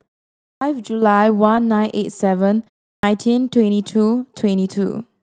five July one nine eight seven nineteen twenty two twenty two